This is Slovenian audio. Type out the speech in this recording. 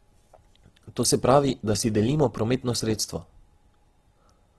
To se pravi, da si delimo prometno sredstvo.